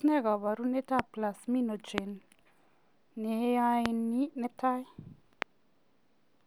nee kabarunoik ap Plasminogen neiyani netai?